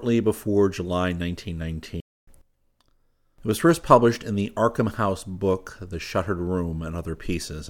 before July 1919. It was first published in the Arkham House book, The Shuttered Room and Other Pieces,